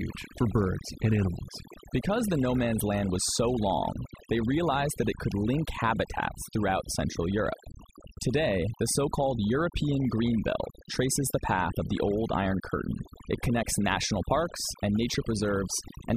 refuge for birds and animals. Because the no man's land was so long, they realized that it could link habitats throughout Central Europe. Today, the so called European Green Belt traces the path of the old Iron Curtain. It connects national parks and nature preserves and